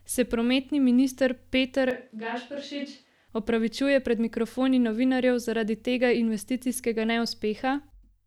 Se prometni minister Peter Gašperšič opravičuje pred mikrofoni novinarjev zaradi tega investicijskega neuspeha?